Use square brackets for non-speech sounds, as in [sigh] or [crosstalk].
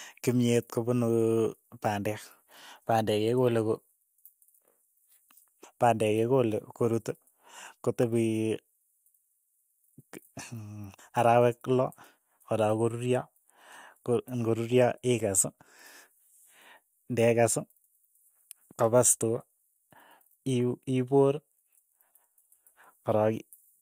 kimyet ko punu pandek, pandek kekole ko, pandek kekole korut, kotepi [hesitation] arawek lo, korok koruryo, ko ng'o ruryo ikes, nde kes kopa stoo, ip- ipoor, korok